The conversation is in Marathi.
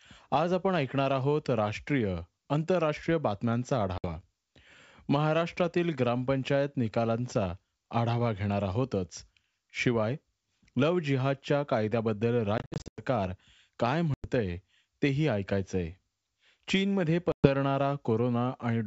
आज आपण ऐकणार आहोत राष्ट्रीय आंतरराष्ट्रीय बातम्यांचा आढावा महाराष्ट्रातील ग्रामपंचायत निकालांचा आढावा घेणार आहोतच शिवाय लव जिहादच्या कायद्याबद्दल राज्य सरकार काय म्हणतंय तेही ऐकायचंय चीनमध्ये पसरणारा कोरोना आणि